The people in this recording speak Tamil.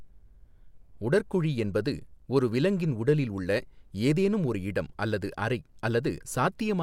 உடற்குழி என்பது ஒரு விலங்கின் உடலில் உள்ள ஏதேனும் ஒரு இடம் அல்லது அறை அல்லது சாத்தியமான